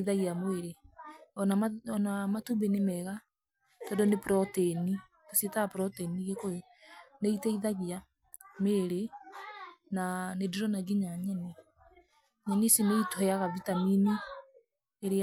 rĩteithagia mwĩrĩ ona matumbĩ nĩ mega tondũ nĩ protaini to ciĩtaga protaini. Nĩ iteithagia mwĩrĩ na nĩ ndĩrona nginya nyeni, nyeni ici nĩ citũheaga vitamin ĩrĩa